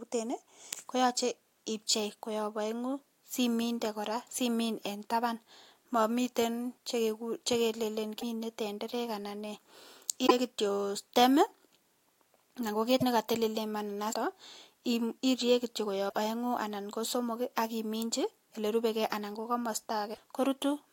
kokebuten koyoche ibchei koyob oengu siminde kora Simon en taban, momiten chekelelen kimine tenderek anan nee kityo stem anan ko ketit nekotelelen mananas inoton Irie kityok koyob oengu anan ko somok ak iminchi olerubeke anan ko komosto akee, korutu